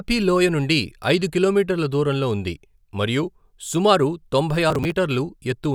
happy లోయ నుండి ఐదు కిలోమీటర్ల దూరంలో ఉంది మరియు సుమారు తొంభై ఆరు మీటర్లు ఎత్తు